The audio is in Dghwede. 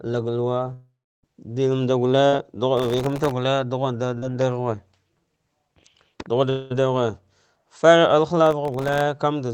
laglauwa ɗelmanɗa galle ɗa ghuia ɗughumanɗ ɗa ɗarge vaɗak ɗarghe fari alle halvagh gulle vanal and